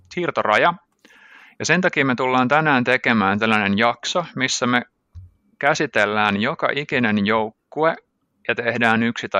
siirtoraja. Ja sen takia me tullaan tänään tekemään tällainen jakso, missä me käsitellään joka ikinen joukkue ja tehdään yksi tai